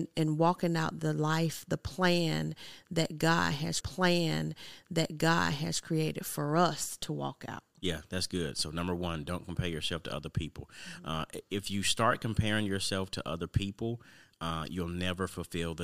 and walking out the life, the plan that God has created for us to walk out. Yeah, that's good. So, number one, don't compare yourself to other people. Mm-hmm. Uh, if you start comparing yourself to other people, uh, you'll never fulfill the